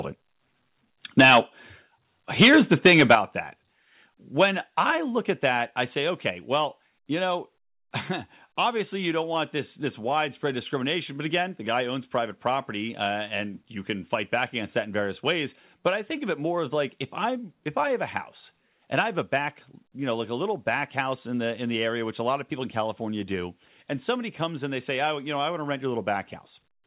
building. Now, here's the thing about that. When I look at that, I say, okay, well, you know, obviously you don't want this this widespread discrimination but again the guy owns private property uh, and you can fight back against that in various ways but i think of it more of like if i if i have a house and i have a back you know like a little back house in the in the area which a lot of people in california do and somebody comes and they say i you know i want to rent your little back house